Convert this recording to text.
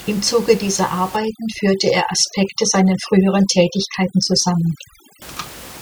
Im Zuge dieser Arbeiten führte er Aspekte seiner früheren Tätigkeiten zusammen.